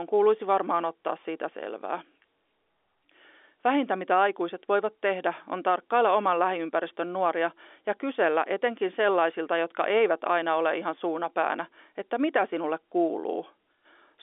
kuuluisi varmaan ottaa siitä selvää. Vähintä, mitä aikuiset voivat tehdä, on tarkkailla oman lähiympäristön nuoria ja kysellä etenkin sellaisilta, jotka eivät aina ole ihan suunapäänä, että mitä sinulle kuuluu –